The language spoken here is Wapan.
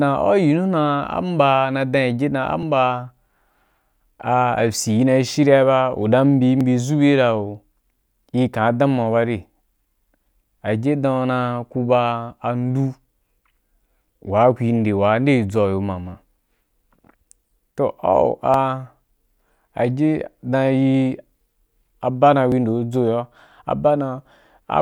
dan au yi nua am ba na yi dana agye dan amba a afyi in yi shir ya’i ba u dan m bi mbi zu bye ra’o yi ka’a da mu wa ba re, agye dan yi gu na ana ku ba andu wa kurī nde wa ri nde zo wa yo ma ma, toh au a agye dan yi gu na ana ku ba andu wa kuri nde wa ri nde zo wa yo ma ma, toh au a agye danyi aba dan ku ri ndegu zo ra ma, aba dan an